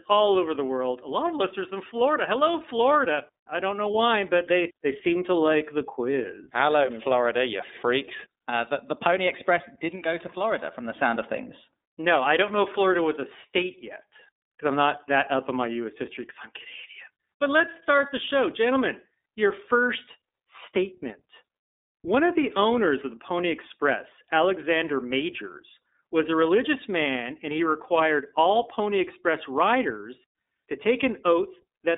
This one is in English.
all over the world. A lot of listeners in Florida. Hello, Florida. I don't know why, but they, they seem to like the quiz. Hello, Florida, you freaks. Uh, the, the Pony Express didn't go to Florida from the sound of things. No, I don't know if Florida was a state yet because I'm not that up on my U.S. history because I'm Canadian. But let's start the show. Gentlemen, your first statement. One of the owners of the Pony Express, Alexander Majors, was a religious man and he required all Pony Express riders to take an oath that